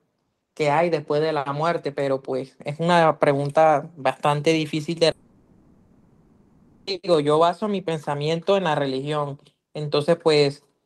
qué hay después de la muerte, pero pues es una pregunta bastante difícil de digo, yo baso mi pensamiento en la religión. Entonces, pues